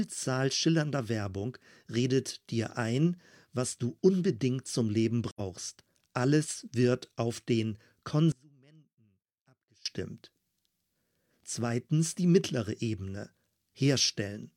Vielzahl schillernder Werbung redet dir ein, was du unbedingt zum Leben brauchst. Alles wird auf den Konsumenten abgestimmt. Zweitens die mittlere Ebene. Herstellen.